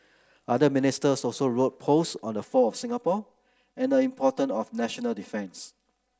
other Ministers also wrote posts on the fall of Singapore and importance of national defence